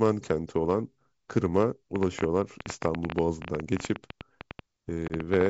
liman kenti olan Kırım'a ulaşıyorlar İstanbul Boğazı'ndan geçip E, ve